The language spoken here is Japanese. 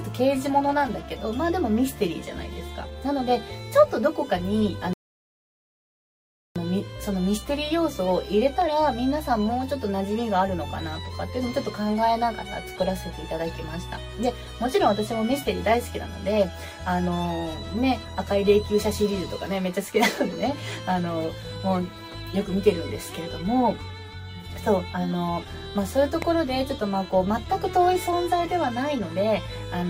っと刑事ものなんだけどまあでもミステリーじゃないですかなのでちょっとどこかにあのみそのミステリー要素を入れたら皆さんもうちょっと馴染みがあるのかなとかっていうのもちょっと考えながら作らせていただきましたでもちろん私もミステリー大好きなのであのー、ね赤い霊柩車シリーズとかねめっちゃ好きなのこでねあのもうよく見てるんですけれどもそうあの、まあ、そういうところでちょっとまあこう全く遠い存在ではないのであ